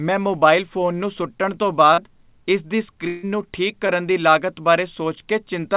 ਮੈਂ mobile phone ਨੂੰ ਸੁੱਟਣ ਤੋਂ ਬਾਅਦ ਇਸ ਦੀ ਸਕ੍ਰੀਨ ਨੂੰ ਠੀਕ ਕਰਨ ਦੀ ਲਾਗਤ ਬਾਰੇ ਸੋਚ ਕੇ ਚਿੰਤਤ